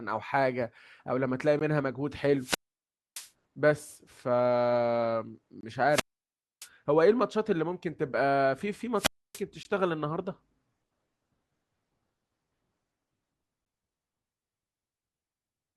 او حاجة او لما تلاقي منها مجهود حلو بس ف مش عارف هو ايه الماتشات اللي ممكن تبقى في في ممكن تشتغل النهاردة